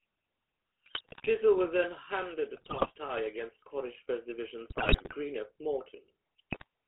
Thistle were then handed a tough tie against Scottish First Division side Greenock Morton.